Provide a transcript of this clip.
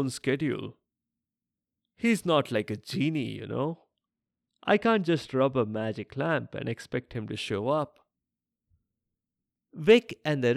schedule. He's not like a genie, you know. I can't just rub a magic lamp and expect him to show up. Vic and the